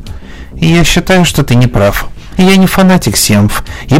Я считаю, что ты не прав. Я не фанатик Семф, и